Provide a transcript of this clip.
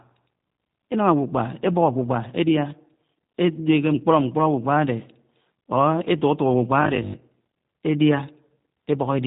ebọk akpápká ediá, edé ke nkprok akpápká ade, or etutuk akpápká ade ebók